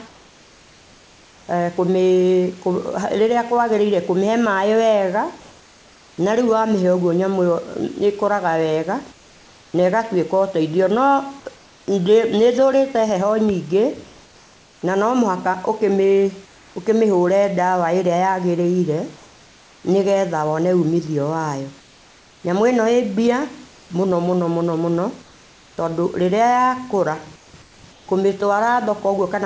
[eeh]kũmĩ rĩrĩa kũagĩrĩĩre kũmĩhe maĩ wega na rĩũ wamĩhe ũgũo nyamũ ĩyo ĩkũraga wega na ĩgatwĩka ũteithio no nĩ ĩthũrĩte heho nyingĩ na no mũhaka ũkĩmĩ hũre dawa ĩrĩa yagĩrĩire nĩgetha wone ũmĩthio wayo nyamũ ĩno ĩ mbia mũno mũno mũno tondũ rĩrĩa yakũra kũmĩtwara thoko ũgũo kana